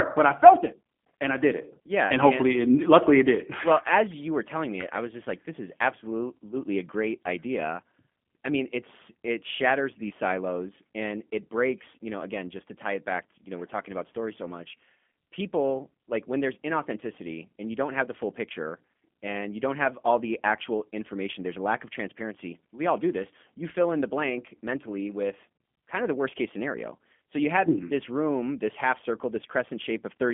but I felt it and I did it. Yeah. And hopefully, and, and luckily it did. Well, as you were telling me it, I was just like, this is absolutely a great idea. I mean, it's it shatters these silos and it breaks. You know, again, just to tie it back, to, you know, we're talking about story so much. People like when there's inauthenticity and you don't have the full picture and you don't have all the actual information. There's a lack of transparency. We all do this. You fill in the blank mentally with kind of the worst case scenario. So you had mm-hmm. this room, this half circle, this crescent shape of